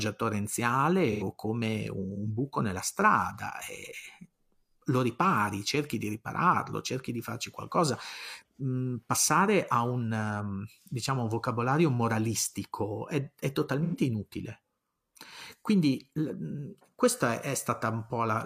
torrenziale o come un buco nella strada. E lo ripari, cerchi di ripararlo, cerchi di farci qualcosa. Mhmm, passare a un, ehm, diciamo, un vocabolario moralistico è, è, totalmente inutile. Quindi l- mhmm, questa è, è stata un po' la,